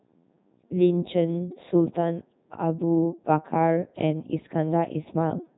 Lin Chen Sultan Abu Bakar and Iskandar Ismail